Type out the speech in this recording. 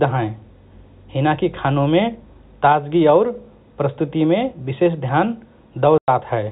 हएँ । हिनाकि खानुमे ताजगी और प्रस्तुतिमे विशेष ध्यान दओ जात हए ।